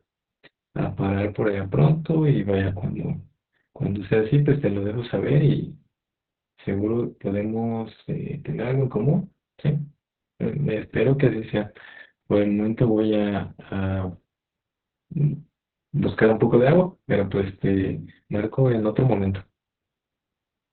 a parar por allá pronto y vaya cuando, cuando sea así, pues te lo dejo saber Seguro podemos eh, tener algo en común, ¿sí? Eh, espero que así sea. Por el momento voy a, a, mm, buscar un poco de agua, pero pues te marco en otro momento.